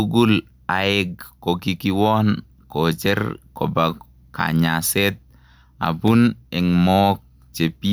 tugul aeg kokikiwon korjeck kopa kanyaset apun en mook